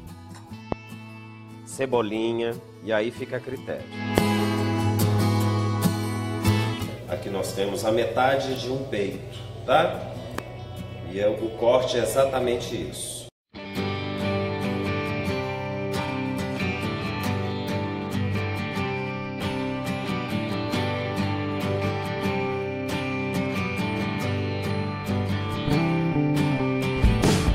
cebolinha, e aí fica a critério. Aqui nós temos a metade de um peito, tá? E é, o corte é exatamente isso.